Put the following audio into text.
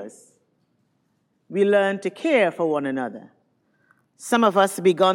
We learn to care for one another. Some of us begun